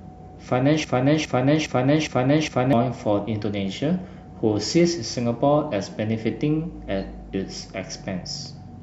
financial point for Indonesia who sees Singapore as benefiting at its expense